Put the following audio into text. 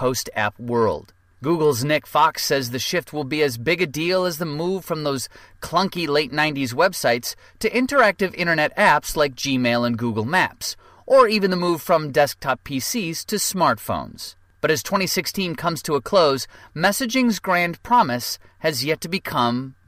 post app world. Google's Nick Fox says the shift will be as big a deal as the move from those clunky late 90s websites to interactive internet apps like Gmail and Google Maps, or even the move from desktop PCs to smartphones. But as 2016 comes to a close, messaging's grand promise has yet to become